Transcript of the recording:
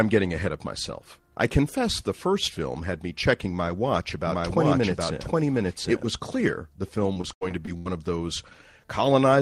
I'm getting ahead of myself. I confess the first film had me checking my watch about 20 minutes in. It was clear the film was going to be one of those colonizer